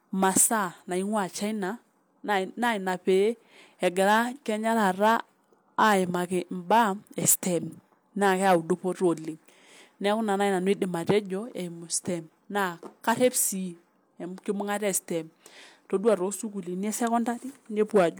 masaa naing'uaa china naa ina pee egira Kenya taata aimaki imbaa e STEM naa keata edupoto oleng, naeku neja nai aidim nanu atejo eimu STEM naa karep sii enkibung'ata e STEM, itodua too sukuluuni e sekondari nepuo ajo